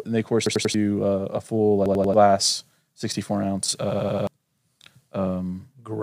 they, of course they could do uh, a full like glass 64 ounce uh, um,